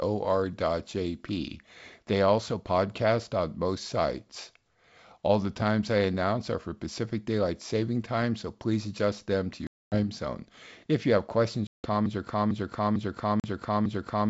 They also podcast on most sites. All the times I announce are for Pacific Daylight Saving Time, so please adjust them to your zone. If you have questions comments